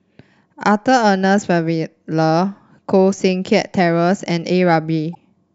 Arthur Ernest Koh Seng Kiat Terence and A Ramli